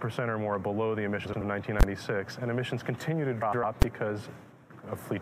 30% or more below the emissions of 1996, and emissions continue to drop because of fleet